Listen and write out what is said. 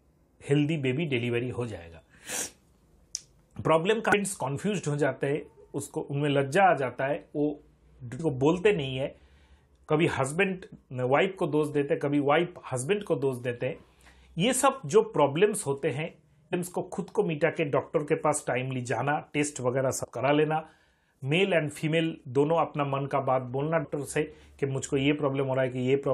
healthy baby delivery हो जाएगा problem कहाँ पेशेंट्स कॉन्फ्यूज हो जाते हैं उसको उनमें लज्जा आ जाता है वो को बोलते नहीं है कभी हस्बैंड वाइफ को दोष देते कभी वाइफ हस्बैंड को दोष देते हैं ये सब जो प्रॉब्लम्स होते हैं प्रॉब्लम्स को खुद को मिटा के डॉक्टर के पास टाइमली जाना टेस्ट वगैरह सब करा लेना मेल एंड फीमेल दोनों अपना मन का बात बोलना डॉक्टर से कि मुझको ये प्रॉब्लम हो रहा है कि ये